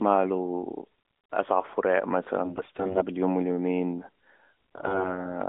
اسمع له اسعى فراق مثلا بستنى باليوم واليومين أه